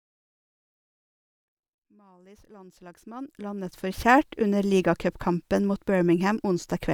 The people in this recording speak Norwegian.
Malis landslagsmann landet forkjært under ligacupkampen mot Birmingham onsdag